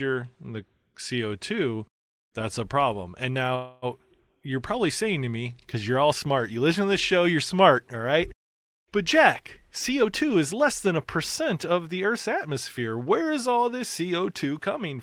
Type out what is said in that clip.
and the CO2, that's a problem. And now you're probably saying to me, because you're all smart, you listen to this show, you're smart, all right? But Jack, CO2 is less than a percent of the Earth's atmosphere. Where is all this CO2 coming